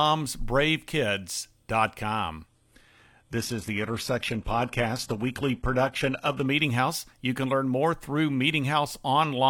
Moms, Brave Kids meetinghouse.com. This is the Intersection Podcast, a weekly production of the Meeting House. You can learn more through meetinghouseonline.info.